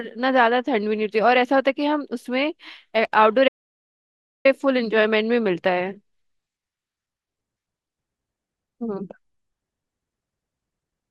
ना ज्यादा ठंड भी नहीं होती और ऐसा होता है कि हम उसमें आउटडोर फुल एंजॉयमेंट भी मिलता है हम्म